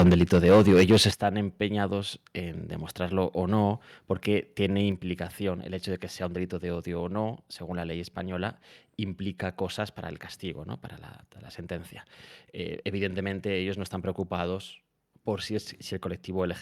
un delito de odio. Ellos están empeñados en demostrarlo o no, porque tiene implicación el hecho de que sea un delito de odio o no, según la ley española, implica cosas para el castigo, ¿no? Para la, sentencia. Eh, evidentemente, ellos no están preocupados por si, si el colectivo